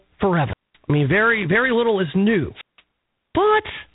forever. I mean, very, very little is new. But